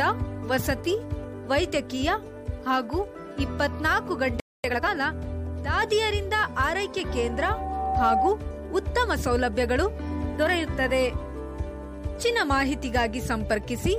ವಸತಿ ವೈದ್ಯಕೀಯ ಹಾಗೂ ಇಪ್ಪತ್ನಾಲ್ಕು ಗಂಟೆಗಳ ಕಾಲ ದಾದಿಯರಿಂದ ಆರೈಕೆ ಕೇಂದ್ರ ಹಾಗೂ ಉತ್ತಮ ಸೌಲಭ್ಯಗಳು ದೊರೆಯುತ್ತದೆ ಹೆಚ್ಚಿನ ಮಾಹಿತಿಗಾಗಿ ಸಂಪರ್ಕಿಸಿ